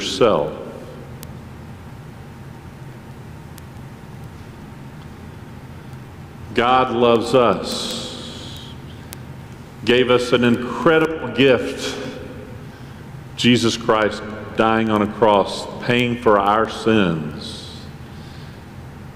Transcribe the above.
yourself. God loves us, gave us an incredible gift Jesus Christ dying on a cross, paying for our sins.